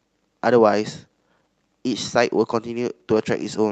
otherwise each site will continue to attract its